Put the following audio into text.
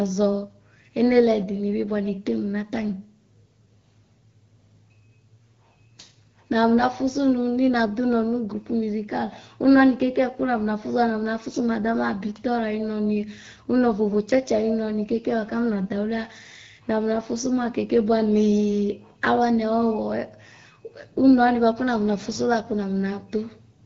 nazɔ enelɛdini bʋai netemʋ natani nanafʋsʋ nʋ nadʋ ʋnɔ nʋ grʋp mʋsikal ʋnɔ wani keke kʋ nanafʋsʋɛ nafɔ nafʋsʋ madam abitɔ ayinɔ ni ʋnɔ voʋovo tsɔtsi ayinɔni keke akʋ akʋ nadawli nafɔ nafʋsʋ ma keke bʋa nineyi alʋ wani ayɔ wɛ ɔnʋ wani bʋakʋ naβnafʋsʋ lakʋ naƒʋ nadʋ